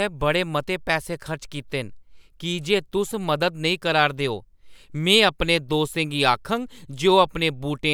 बड़े मते पैसे खर्च कीते न। की जे तुस मदद नेईं करा 'रदे ओ, में अपने दोस्तें गी आखङ जे ओह् अपने